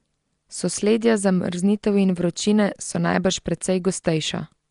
Sosledja zamrznitev in vročine so najbrž precej gostejša.